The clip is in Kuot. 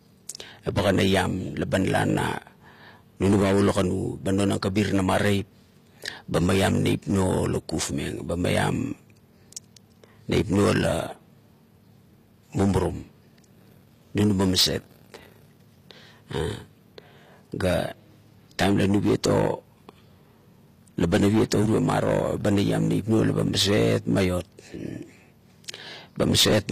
eba kan neiam laba nala na nunamap ula kanu ga nonang kabirana ma teip, eba meiam neip nuo la kufmeng ba meiam neip nuo la mumurum. Tenuba maset ga taim la nuviet o, laba nuviet o urio maro ba neiam neip nuo laba maset maiot ba maset